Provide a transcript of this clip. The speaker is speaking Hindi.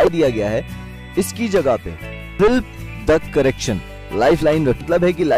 लाइफ दिया गया है इसकी जगह पे flip the correction lifeline रखी मतलब है कि लाइफ